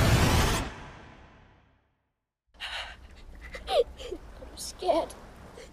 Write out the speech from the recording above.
scared.